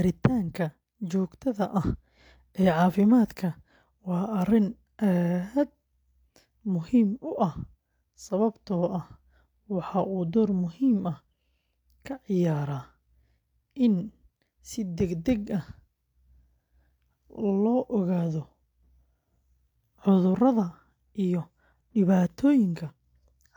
Baaritaanka joogtada ah ee caafimaadka waa arrin aad muhiim u ah sababtoo ah waxa uu door muhiim ah ka ciyaaraa in si degdeg ah loo ogaado cudurrada iyo dhibaatooyinka